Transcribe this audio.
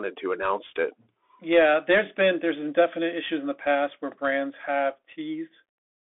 wanted to announced it. Yeah, there's been there's been definite issues in the past where brands have teased.